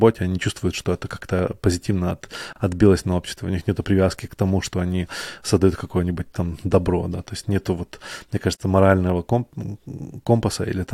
работе, они чувствуют, что это как-то позитивно от, отбилось на обществе, у них нет привязки к тому, что они создают какое-нибудь там добро, да, то есть нету вот, мне кажется, морального комп, компаса или